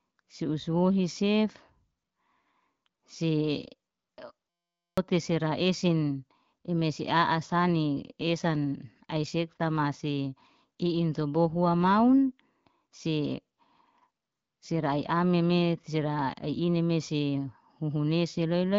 si usuwuhi sef sei oti sera esen ime si a'as sani esan ai seftam masi i'in tu bohuna maun, si sira ai amime siraa ai ini me huhuni si loy- loy,